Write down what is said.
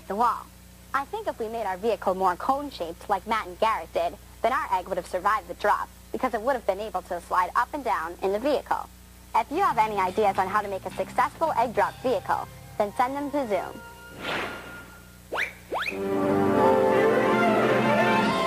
the wall. I think if we made our vehicle more cone-shaped like Matt and Garrett did, then our egg would have survived the drop because it would have been able to slide up and down in the vehicle. If you have any ideas on how to make a successful egg drop vehicle, then send them to Zoom.